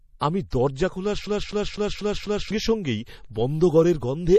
আমি দরজা খোলার সঙ্গে সঙ্গেই বন্ধ ঘরের গন্ধে